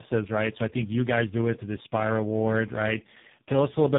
right? So I think you guys do it through the Spire Award, right? Tell us a little bit